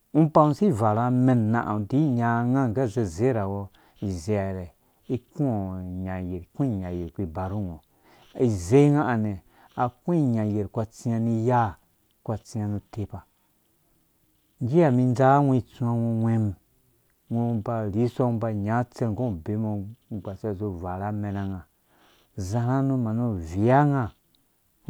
ungohã nɛ uba si ivar ungo gɛ zezer awɔ izeia rɛ iku a ikũ inya yer iku iba ru ungo ize unga hã nɛ̃ aku inyayer aku atsia ni iyaa ku atsi nu utopa nggɛ ha umum idzaa ungo itsuwa ungo ungwe mum ungo uba urisɔ ungo uba unyaɔ utsɛrh gɛ ungo ubemungo ungo ugbaashia uzu uvara amɛnanga uzarha nu manu uviya unga